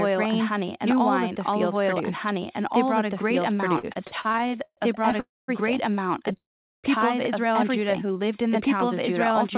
grain, new wine, olive oil, and honey, and all that the fields produced. They brought a great amount, a tithe of everything. The people of Israel and Judah who lived in the towns of Judah also